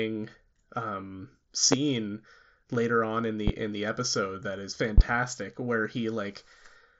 um, scene later on in the in the episode that is fantastic, where he like